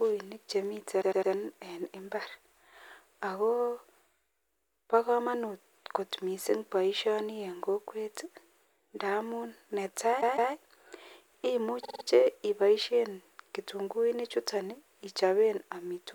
Chemiten en imbar ako ba kamanut kot mising baishoni en kokwet ntamun netai imuche ibaishen kitunguik chuton ichapen